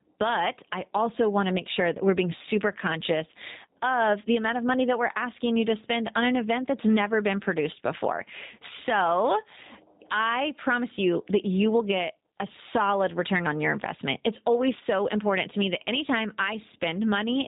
But I also want to make sure that we're being super conscious of the amount of money that we're asking you to spend on an event that's never been produced before. So I promise you that you will get a solid return on your investment. It's always so important to me that anytime I spend money